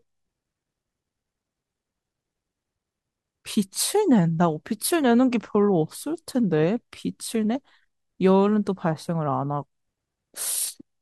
빛을 낸다고? 빛을 내는 게 별로 없을 텐데. 빛을 내? 열은 또 발생을 안 하고.